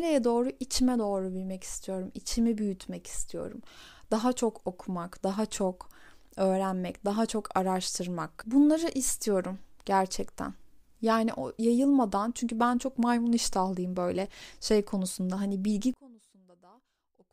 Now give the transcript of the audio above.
Nereye doğru? İçime doğru büyümek istiyorum. İçimi büyütmek istiyorum. Daha çok okumak, daha çok öğrenmek, daha çok araştırmak. Bunları istiyorum gerçekten. Yani o yayılmadan çünkü ben çok maymun iştahlıyım böyle şey konusunda hani bilgi konusunda da